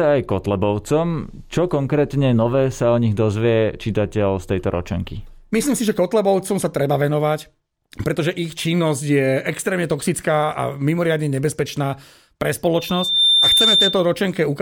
sa aj Kotlebovcom. Čo konkrétne nové sa o nich dozvie čitateľ z tejto ročenky? Myslím si, že Kotlebovcom sa treba venovať pretože ich činnosť je extrémne toxická a mimoriadne nebezpečná pre spoločnosť. A chceme v tejto ročenke